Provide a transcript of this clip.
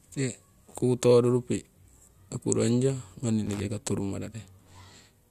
tiki tee kuto rurupi' okurongyo, ngoni eneke ko turumarare